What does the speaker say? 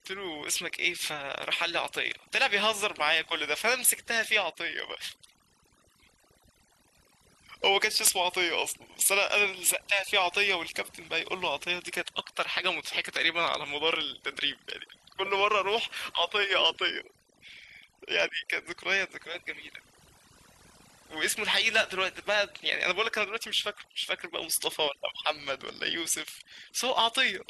له اسمك ايه فراح قال لي عطيه طلع بيهزر معايا كل ده فانا مسكتها فيه عطيه بقى هو ما كانش اسمه عطيه اصلا بس انا انا اللي زقتها فيه عطيه والكابتن بقى يقول له عطيه دي كانت اكتر حاجه مضحكه تقريبا على مدار التدريب يعني كل مره اروح عطيه عطيه يعني كانت ذكريات ذكريات جميله واسمه الحقيقي لا دلوقتي بقى يعني انا بقول لك انا دلوقتي مش فاكره مش فاكر بقى مصطفى ولا محمد ولا يوسف بس هو عطيه